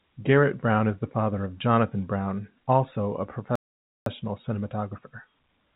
Garrett Brown is the father of Jonathan Brown, also a professional cinematographer.